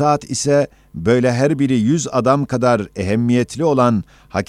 saat ise böyle her biri yüz adam kadar ehemmiyetli olan